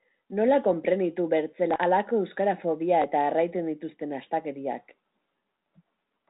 Nola konprenitu bertzela halako euskarafobia eta erraiten dituzten astakeriak?